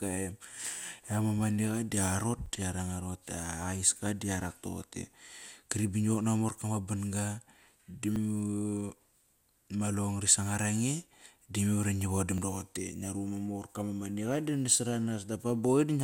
ama maniqa di a rot ti yaranga roqote, ah aiska di yarak toqote. Kri ba ngi wok nama morka ma ban-ga da ma law ngari sangar ange da memar ingi vodam doqote. Nga ru ma morka ma maniqa di nasaranas dap pa ba qoir da nga